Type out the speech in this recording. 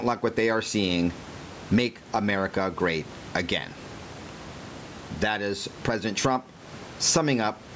like what they are seeing. Make America great again. That is President Trump summing up